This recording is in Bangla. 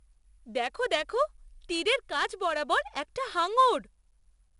দেখো দেখো! তীরের কাছ বরাবর একটা হাঙর!